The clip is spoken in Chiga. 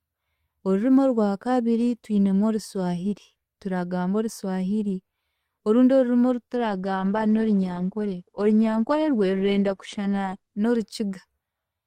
Orurimi orwa kabiri twinemu Oruswahiri, turagamba Oruswahiri. Orundi orurimi oru turagamba n'Orunyankore, Orunyankore rwe rurenda kushushana n'Orukiga,